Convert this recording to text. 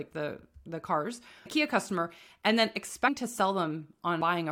like the the cars Kia customer and then expecting to sell them on buying a